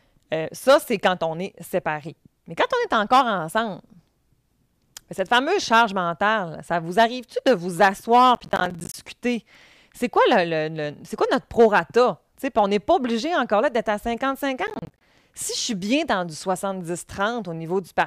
euh, ça, c'est quand on est séparé Mais quand on est encore ensemble, cette fameuse charge mentale, ça vous arrive-tu de vous asseoir puis d'en discuter? C'est quoi, le, c'est quoi notre prorata? on n'est pas obligé encore là d'être à 50-50. Si je suis bien dans du 70-30 au niveau du